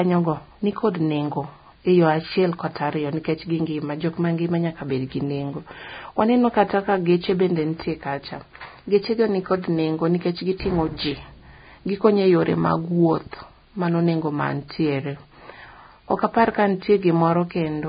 kanyono nikod nengo, eyo achiel kata ariyo, nikech gingima, jok mangima nyaka bed gi nengo. Waneno kata ka geche bende nitie kacha. Gechego nikod nengo, nikech giting'o ji, gikonyo e yore mag wuoth. Mano nengo mantiere. Ok apar ka nitiere gimoro kendo.